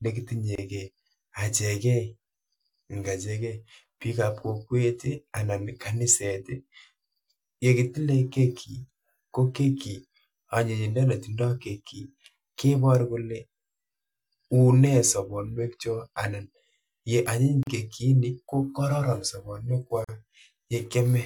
nekitinyegei achegei ing'achegei biik ap kokwet anan kaniset. yekitile keki ko keki anyinyindet netindoi keki kebooru kole uune sobonwek chook anan ye anyiny kekiitni kokararan sobonwek kwak ye kiame